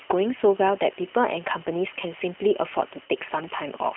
going so well that people and companies can simply afford to take some time off